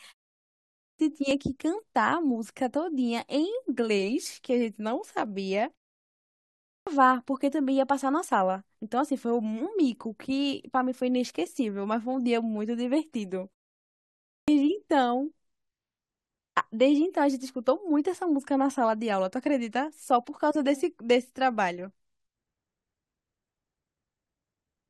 gente tinha que cantar a música todinha em inglês, que a gente não sabia, gravar, porque também ia passar na sala. Então, assim, foi um mico que para mim foi inesquecível, mas foi um dia muito divertido. desde então, a- desde então a gente escutou muito essa música na sala de aula, tu acredita? Só por causa desse, desse trabalho.